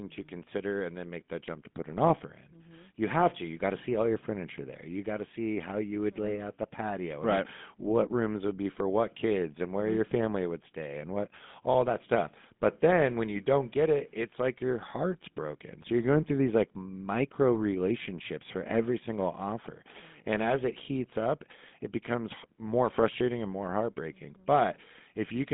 to consider and then make that jump to put an offer in you have to. You got to see all your furniture there. You got to see how you would lay mm-hmm. out the patio, right? What rooms would be for what kids, and where mm-hmm. your family would stay, and what all that stuff. But then when you don't get it, it's like your heart's broken. So you're going through these like micro relationships for every single offer, mm-hmm. and as it heats up, it becomes more frustrating and more heartbreaking. But if you can